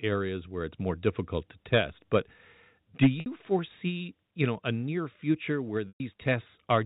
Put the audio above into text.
areas where it's more difficult to test, but do you foresee, you know, a near future where these tests are